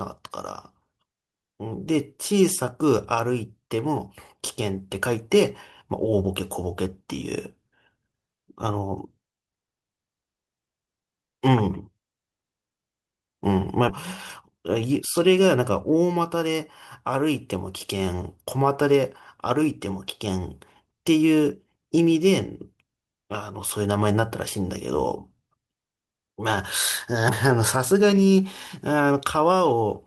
なかったから。うんで、小さく歩いても危険って書いて、まあ、大ボケ小ボケっていう。あの、うん。うん。まあ、の、いそれがなんか大股で歩いても危険、小股で歩いても危険っていう意味で、あの、そういう名前になったらしいんだけど、まあ、あの、さすがに、あの、川を、